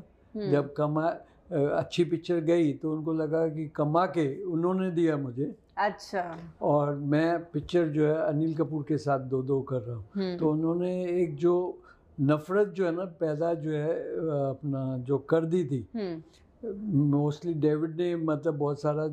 हम्म। जब कमा अच्छी पिक्चर गई तो उनको लगा कि कमा के उन्होंने दिया मुझे अच्छा और मैं पिक्चर जो है अनिल कपूर के साथ दो दो कर रहा हूँ तो उन्होंने एक जो नफरत जो है ना पैदा जो है अपना जो कर दी थी हम्म। मोस्टली डेविड ने मतलब बहुत सारा